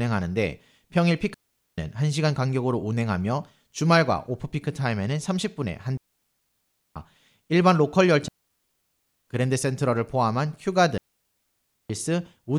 운행하는데 평일 피크타임에는 1시간 간격으로 운행하며 주말과 오프피크 타임에는 30분에 한 일반 로컬 열차는 그랜드 센트럴을 포함한 휴가든, 힐스,